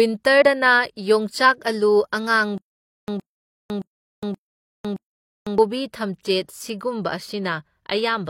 ꯋꯤꯟꯇꯔꯗꯅ ꯌꯣꯡꯆꯥꯛ ꯑꯂꯨ ꯑꯉꯥꯡꯕ ꯀꯣꯕꯤ ꯊꯝꯆꯦꯠ ꯁꯤꯒꯨꯝꯕ ꯑꯁꯤꯅ ꯑꯌꯥꯝꯕ